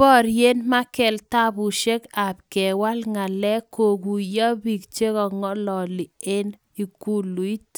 Kiporye Merkel tabushek ab kewal ngalek koguyopik chekongalili ing ikuluit.